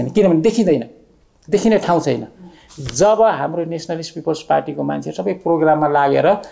छैन किनभने देखिँदैन देखिने ठाउँ छैन जब हाम्रो नेसनलिस्ट पिपल्स पार्टीको मान्छे सबै प्रोग्राममा लागेर